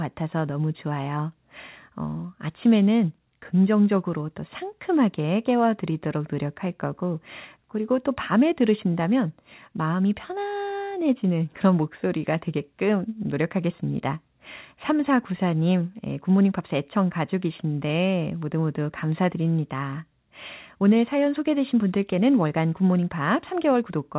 같아서 너무 좋아요. 어, 아침에는 긍정적으로 또 상큼하게 깨워드리도록 노력할 거고, 그리고 또 밤에 들으신다면 마음이 편안해지는 그런 목소리가 되게끔 노력하겠습니다. 3494님, 예, 굿모닝 팝스 애청 가족이신데 모두 모두 감사드립니다. 오늘 사연 소개되신 분들께는 월간 굿모닝 팝 3개월 구독권